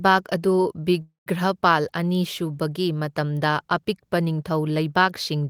ꯂꯩꯕꯥꯛ ꯑꯗꯨ ꯕꯤꯒ꯭ꯔꯍꯄꯥꯜ ꯑꯅꯤꯁꯨꯕꯒꯤ ꯃꯇꯝꯗ ꯑꯄꯤꯛꯄ ꯅꯤꯡꯊꯧ ꯂꯩꯕꯥꯛꯁꯤꯡꯗ